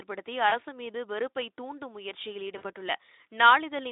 ஏற்படுத்தி அரசு மீது வெறுப்பை தூண்டும் முயற்சியில் ஈடுபட்டுள்ள நாளிதழின்